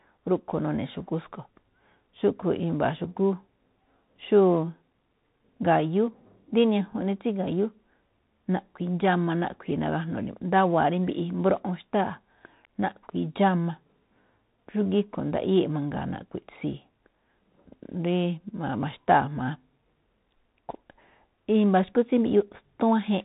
Rúꞌkhuen nune̱ xu̱kú tsúꞌkhue̱n. Xúꞌkhue̱n i̱mba̱a̱ xu̱kú xóo ga̱yú dí ni ñajuun eꞌne tsí ga̱yú, naꞌkhui̱i̱ ndxáma ná wájon ne̱, ndawa̱a̱ rí mbiꞌi, mbroꞌon xtáa̱, naꞌkhui̱i̱ ndxáma, xúgíí rúꞌkhue̱n ndaꞌyée̱ꞌ mangaa̱, nakuiꞌtsii̱, rí ma̱xtáa̱ jma̱á. i̱mba̱a̱ xu̱kú tsí mbiꞌyuu xtuájen,